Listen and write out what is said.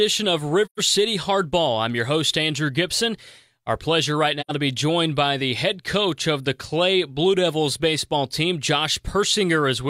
edition of River City Hardball. I'm your host, Andrew Gibson. Our pleasure right now to be joined by the head coach of the Clay Blue Devils baseball team, Josh Persinger, is